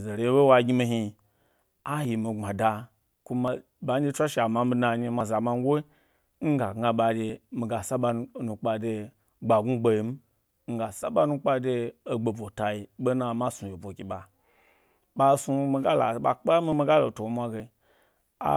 re ɓe wa ginu hni ayi mi mi gbmada, kuma ba nɗye tswasha a mami dna nyi ma aza manpe nya gna ɓa dye mi bas a ɓa nukpa de gba gnu gɓe m, miga sa ɓa nukpa de egbe botayi ɓena ma snu yebo gi ɓa, iɓa snu migala, ɓa kpami migala to mwa ge